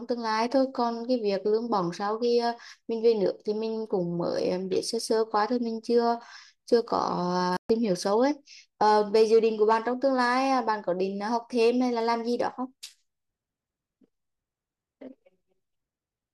tương lai thôi còn cái việc lương bổng sau khi ờ, mình về nước thì mình cũng mới ờ, biết sơ sơ quá thôi mình chưa chưa có tìm hiểu sâu ấy Ờ, về dự định của bạn trong tương lai ờ, bạn có định học thêm hay là làm gì đó không